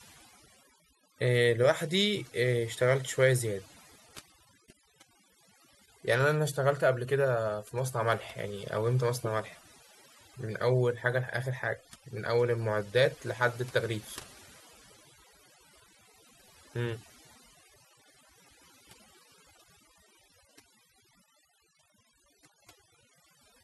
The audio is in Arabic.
إيه لوحدي إيه اشتغلت شوية زيادة يعني انا اشتغلت قبل كده في مصنع ملح يعني قومت مصنع ملح من اول حاجة لاخر حاجة من اول المعدات لحد التغليف